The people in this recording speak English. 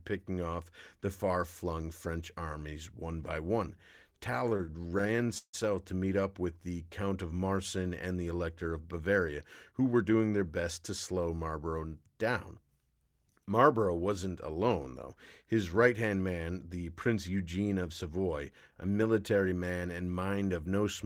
picking off the far flung French armies one by one. Tallard ran south to meet up with the Count of Marsin and the Elector of Bavaria, who were doing their best to slow Marlborough down. Marlborough wasn't alone, though. His right hand man, the Prince Eugene of Savoy, a military man and mind of no small